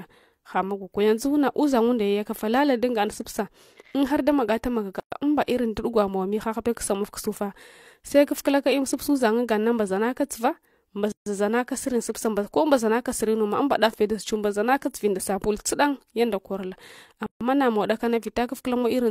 hama guku yanzu uszangunda yayakafa lala dungana supsa unghar damaga tamegaka umba irin ɗudgwamow mighah bew kusamufkusufah sekuf kulaka lmm sufsa uzang unganna mbezanaka dzuv nba sabul tsudan yaunda korullah amma namow dakana vita kufkulamow irin